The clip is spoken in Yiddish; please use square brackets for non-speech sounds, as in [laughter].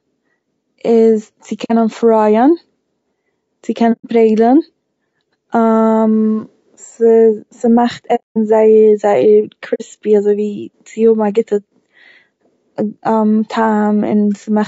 איז צו קענען פרייען, צו קענען פרעגלען, [hesitation] ס'איז- ס'מאכט עסן זייער זייער קריספי אזוי ווי צו האבן א גוטע- [hesitation] טעם און ס'מאכט